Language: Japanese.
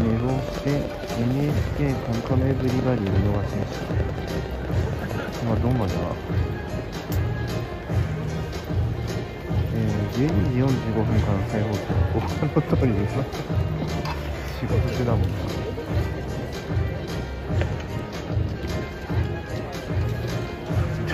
寝坊して NHK カムカムエブリバディ見逃しました今どんまでだえー、12時45分から再放送他の通りです仕事中だもん